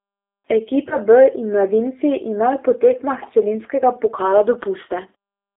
Ekipa B in mladinci imajo po tekmah celinskega pokala dopuste.